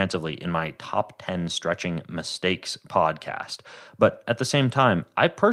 in my top 10 stretching mistakes podcast. But at the same time, I personally